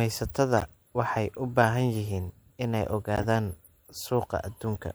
Kalluumeysatada waxay u baahan yihiin inay ogaadaan suuqa adduunka.